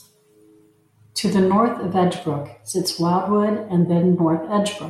To the north of Edgebrook sits Wildwood and then North Edgebrook.